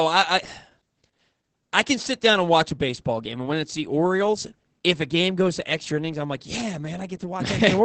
I, I I can sit down and watch a baseball game, and when it's the Orioles, if a game goes to extra innings, I'm like, yeah, man, I get to watch extra